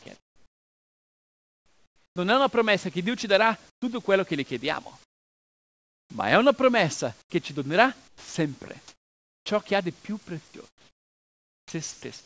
chiedono. Non è una promessa che Dio ci darà tutto quello che gli chiediamo, ma è una promessa che ci donerà sempre ciò che ha di più prezioso, se stesso,